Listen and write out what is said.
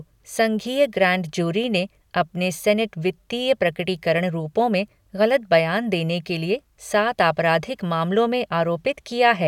संघीय grand jury ने अपने सीनेट वित्तीय प्रकटीकरण रूपों में गलत बयान देने के लिए सात आपराधिक मामलों में आरोपित किया